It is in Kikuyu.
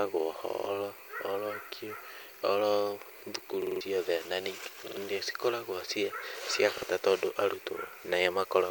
ho o ro, o ro thukuru ciothe na nĩ cikoragwo cia bata tondũ arutwo nĩ makoragwo